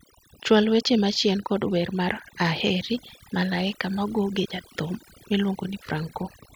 Chwal weche machien kod wer mar aheri malaika ma ogo gi jathum miluongo ni Franco.